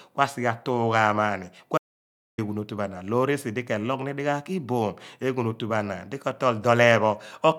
kuna a sighe ataamani kualoogh phe ghuunotupho ana loor esidi keeloogh ni dighaagh iboom pa eghuun otu pho ana otool dool eepho